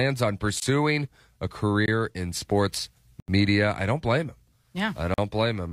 on pursuing a career in sports media. I don't blame him. Yeah, I don't blame him.